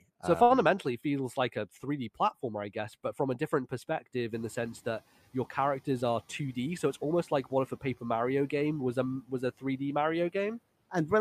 So um, fundamentally, feels like a 3D platformer, I guess, but from a different perspective in the sense that your characters are 2D. So it's almost like what if a Paper Mario game was a was a 3D Mario game? And when